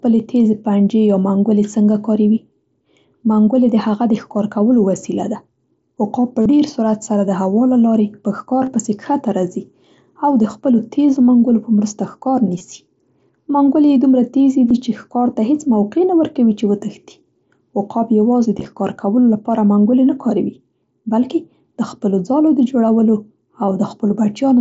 خپلې تېزې پنجې یا منګولې څنګه کاروي؟ منګولې د هغه د ښکار کولو وسله ده. عقاب په ډېر سرعت سره د هوا له لارې په ښکار پسې ښکته راځي او د خپلو تېزو منګلو په مرسته ښکار نیسي. منګلوې یې دومره تېزې دي چې ښکار ته هیڅ موقع نه ورکوي چې وتښتي. عقاب یوازې د ښکار کولو لپاره منګلوې نه کاروي، بلکې د خپلو ځالو د جوړولو او د خپلو بچیانو